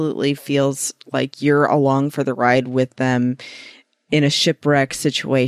feels like you're along for the ride with them in a shipwreck situation,